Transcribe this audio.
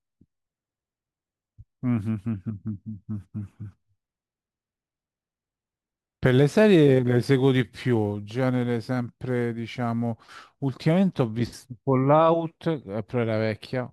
Per le serie le seguo di più, genere sempre, diciamo, ultimamente ho visto Fallout, eh, però era vecchia,